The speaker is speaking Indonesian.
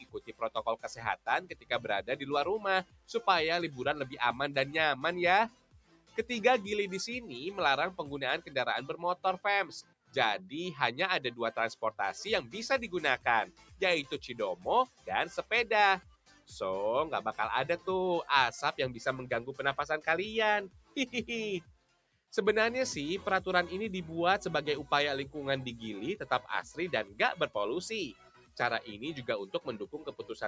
ikuti protokol kesehatan ketika berada di luar rumah supaya liburan lebih aman dan nyaman ya. Ketiga, Gili di sini melarang penggunaan kendaraan bermotor, Fems. Jadi, hanya ada dua transportasi yang bisa digunakan, yaitu Cidomo dan sepeda. So, nggak bakal ada tuh asap yang bisa mengganggu penapasan kalian. Hihihi. Sebenarnya sih, peraturan ini dibuat sebagai upaya lingkungan di Gili tetap asri dan nggak berpolusi. Cara ini juga untuk mendukung keputusan